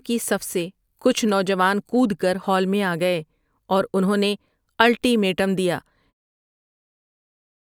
کی صف سے کچھ نوجوان کود کر ہال میں آ گئے اور انہوں نے الٹی میٹم دیا کہ جب تک نئی نسل